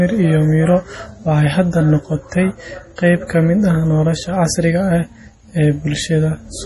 iyo miro waxay hadda noqotay qayb ka mid ah nolosha casriga ah ee bulshada